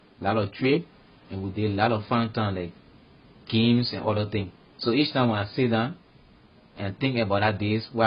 lot of trip and we did lot of fine time like games and other thing so each time when I sit down and think about that days while